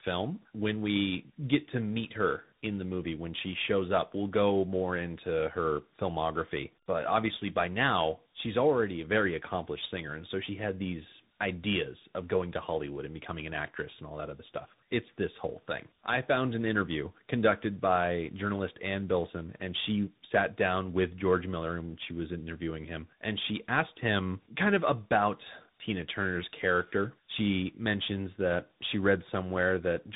film. When we get to meet her in the movie, when she shows up, we'll go more into her filmography. But obviously, by now, she's already a very accomplished singer. And so she had these ideas of going to Hollywood and becoming an actress and all that other stuff. It's this whole thing. I found an interview conducted by journalist Anne Billson, and she sat down with George Miller and she was interviewing him, and she asked him kind of about Tina Turner's character. She mentions that she read somewhere that